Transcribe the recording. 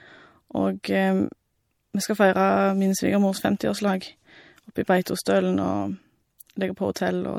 Og vi skal feire min svigermors femtiårslag oppi Beitostølen og ligge på hotell og